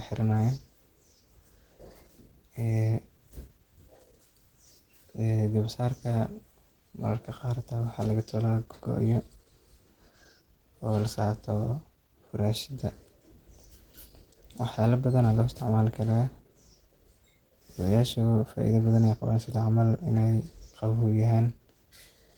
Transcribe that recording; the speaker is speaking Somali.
Mararka qaar garbasaaradan waxaa laga tolaa go’ayaal la saaro sariiraha, taasoo muujinaysa kala duwanaanta adeegsiga dharkan. Go’ayaashan iyo dharkan kale waxaa loo isticmaalaa arrimo kala duwan oo nolol maalmeedka la xiriira. Qaar ka mid ah dharkan waxay ka samaysan yihiin maro diirran oo waxtar leh marka qaboowgu bato, taasoo ka dhigaysa kuwo muhiim ah xilliyada